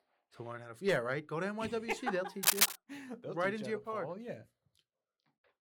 to learn how to. Yeah, right. Go to NYWC. they'll teach you. They'll right teach into your part. Oh yeah.